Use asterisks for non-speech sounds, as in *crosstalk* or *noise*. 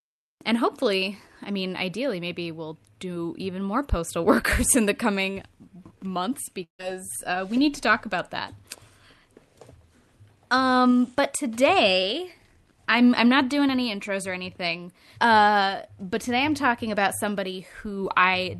And hopefully, I mean, ideally, maybe we'll do even more postal *laughs* workers in the coming months because uh, we need to talk about that. Um, but today, I'm I'm not doing any intros or anything. Uh, but today I'm talking about somebody who I